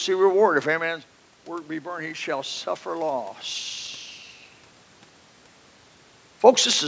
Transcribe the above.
receive reward. If a man's work be burned, he shall suffer loss. Folks, this is